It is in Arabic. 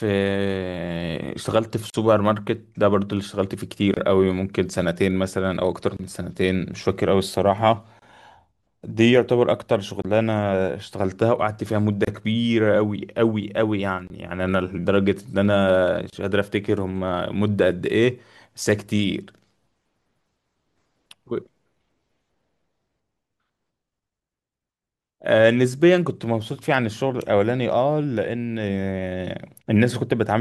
اشتغلت في سوبر ماركت ده برضه اللي اشتغلت فيه كتير قوي ممكن سنتين مثلا او اكتر من سنتين مش فاكر قوي الصراحة دي يعتبر اكتر شغلانة اشتغلتها وقعدت فيها مدة كبيرة قوي قوي قوي يعني يعني انا لدرجة ان انا مش قادر افتكر هم مدة قد ايه بس هي كتير آه، نسبيا كنت مبسوط فيه عن الشغل الاولاني اه لان آه، الناس اللي كنت بتعامل